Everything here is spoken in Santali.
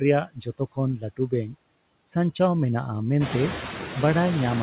ᱨᱮᱭᱟᱜ ᱡᱚᱛᱚᱠᱷᱚᱱ ᱞᱟᱹᱴᱩ ᱵᱮᱝᱠ ᱥᱟᱧᱪᱟᱣ ᱢᱮᱱᱟᱜᱼᱟ ᱢᱮᱱᱛᱮ ᱵᱟᱲᱟᱭ ᱧᱟᱢ